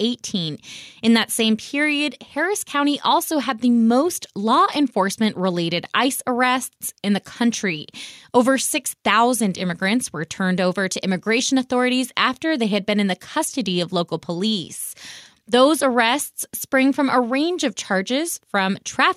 In that same period, Harris County also had the most law enforcement related ICE arrests in the country. Over 6,000 immigrants were turned over to immigration authorities after they had been in the custody of local police. Those arrests spring from a range of charges from traffic